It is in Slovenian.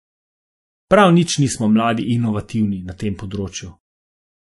Prav nič nismo mladi inovativni na tem področju.